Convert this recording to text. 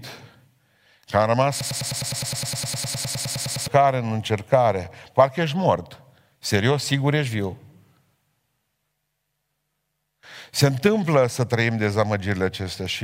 că am rămas încercare în încercare, parcă ești mort. Serios, sigur ești viu. Se întâmplă să trăim dezamăgirile acestea și